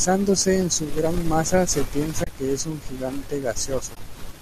Basándose en su gran masa se piensa que es un gigante gaseoso.